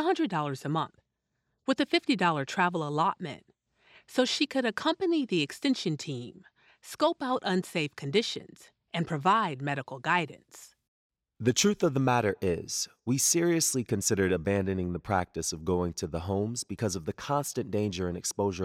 $100 a month with a $50 travel allotment so she could accompany the extension team, scope out unsafe conditions, and provide medical guidance. The truth of the matter is, we seriously considered abandoning the practice of going to the homes because of the constant danger and exposure